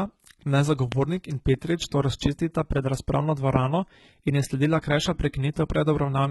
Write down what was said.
naj zagovornik in Petrič to razčistita pred razpravno dvorano in je sledila krajša prekinitev predobravnavnega